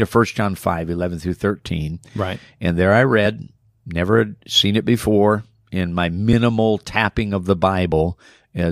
to 1 John 5, 11 through 13. Right. And there I read, never had seen it before in my minimal tapping of the Bible as